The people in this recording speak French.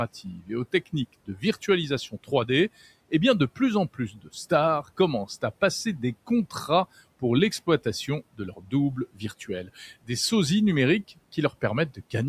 générative et aux techniques de virtualisation 3D, eh bien de plus en plus de stars commencent à passer des contrats pour l'exploitation de leurs double virtuels, des sosies numériques qui leur permettent de gagner